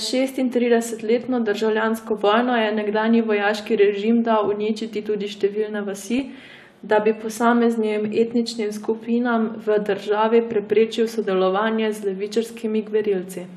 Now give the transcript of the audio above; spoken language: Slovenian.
šestintridesetletno državljansko vojno je nekdanji vojaški režim dal uničiti tudi številne vasi, da bi posameznim etničnim skupinam v državi preprečil sodelovanje z levičarskimi gverilci.